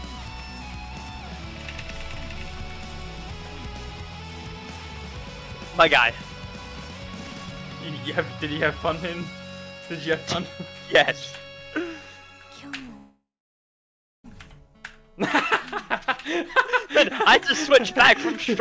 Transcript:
My guy. You have, did you have fun, in? Did you have fun? yes. Man, I just switched back from